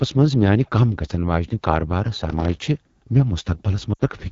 ups منٛز میٲنہِ کم گژھن واجیٚنہِ کارٕبٲرِ سرمایہ چھےٚ مےٚ مستقبلس متعلق